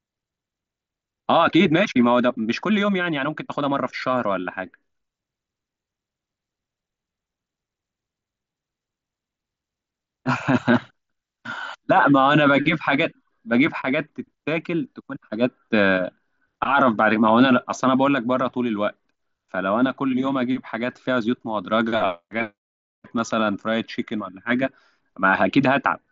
اه اكيد ماشي ما هو ده مش كل يوم يعني يعني ممكن تاخدها مره في الشهر ولا حاجه لا ما انا بجيب حاجات بجيب حاجات تتاكل تكون حاجات آه، اعرف بعد ما هو انا اصل انا بقول لك بره طول الوقت فلو انا كل يوم اجيب حاجات فيها زيوت مهدرجه مثلا فرايد تشيكن ولا حاجه ما اكيد هتعب